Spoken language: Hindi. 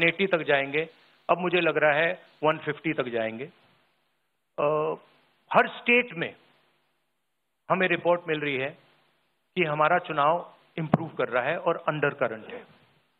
180 तक जाएंगे अब मुझे लग रहा है 150 तक जाएंगे आ, हर स्टेट में हमें रिपोर्ट मिल रही है कि हमारा चुनाव इम्प्रूव कर रहा है और अंडर करंट है